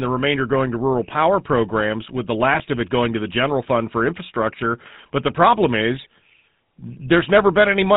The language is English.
the remainder going to rural power programs, with the last of it going to the general fund for infrastructure. But the problem is, there's never been any money